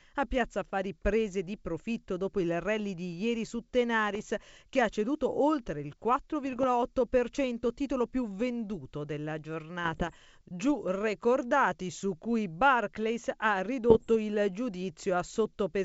A Piazza Affari prese di profitto dopo il rally di ieri su Tenaris che ha ceduto oltre il 4,8%, titolo più venduto della giornata, giù recordati su cui Barclays ha ridotto il giudizio a sottopesare.